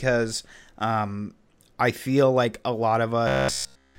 because um, I feel like a lot of us